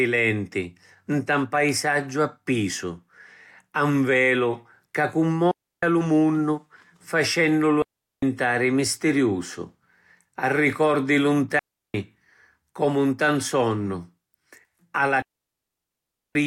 lenti nta ‘n paisaggiu appisu, a ‘n velu ca cummogghia lu munnu facennulu addivintari mistiriusu, a ricordi luntani comu nta ‘n sonnu, a la prima